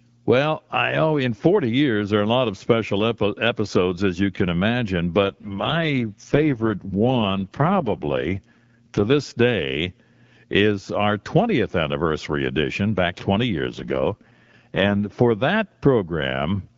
Well, I oh, in 40 years there are a lot of special episodes as you can imagine, but my favorite one probably to this day is our 20th anniversary edition back 20 years ago. And for that program,